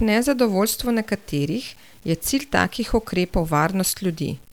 nezadovoljstvu nekaterih je cilj takih ukrepov varnost ljudi,